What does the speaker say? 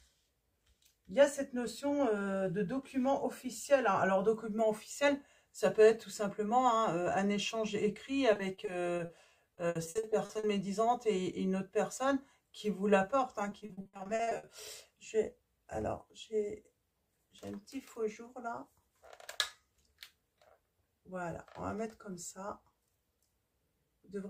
Il y a cette notion euh, de document officiel. Hein. Alors, document officiel, ça peut être tout simplement hein, euh, un échange écrit avec cette personne médisante et une autre personne qui vous l'apporte, hein, qui vous permet... j'ai alors, j'ai un petit faux jour là. Voilà, on va mettre comme ça devriez